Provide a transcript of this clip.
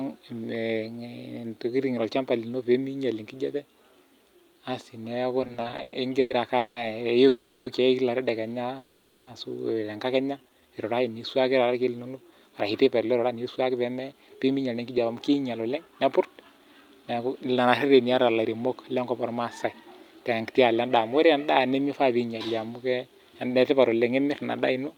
ilairemok olchamba lino pee ming'ial enkijape asi neeku iyioki ake kila tedekenya niswaki pee, ming'ial enkijape neeku lelo